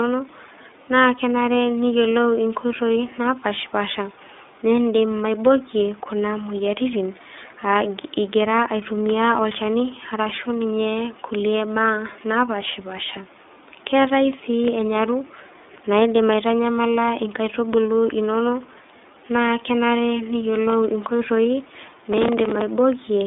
inonok naa kenare neyieolu inkoitoi napashapasha nindim aibokie kuna ropiyiani ingira aitumia olchani ashu inkulie napashapasha , keetae sii imoyiaritin naidim aitanyamala nkaitubulu naa kenare neyiolou nkoitoi nindim aibokie